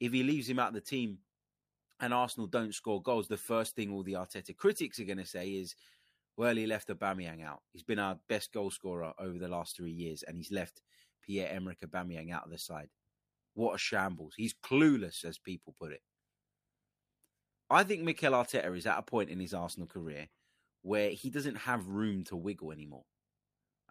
if he leaves him out of the team and Arsenal don't score goals, the first thing all the Arteta critics are going to say is, well, he left Aubameyang out. He's been our best goal scorer over the last three years, and he's left Pierre-Emerick Aubameyang out of the side. What a shambles. He's clueless, as people put it. I think Mikel Arteta is at a point in his Arsenal career where he doesn't have room to wiggle anymore.